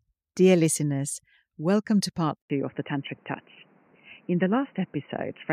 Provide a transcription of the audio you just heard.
Dear listeners, welcome to part two of the Tantric Touch. In the last episode,